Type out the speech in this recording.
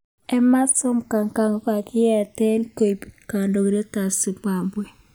Emmerson Mnangagwa kokakiet koek kandoindet ab Zimbabwe.